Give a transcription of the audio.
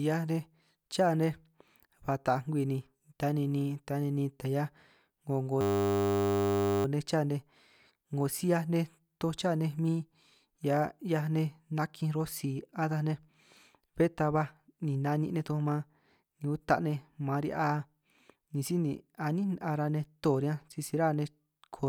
'hiaj nej chaj nej ba taaj ngwii ni ta ninin ta ninin ta 'hiaj 'ngo 'ngo nej cha nej, 'ngo si 'hiaj nej toj cha nej min hia 'hiaj nej nakinj rosi ataj nej, bé ta ba ni na'nin' nej toj man ni uta' nej man ri'hia ni síj ni a'nín ara nej to riñanj, sisi ra nej koo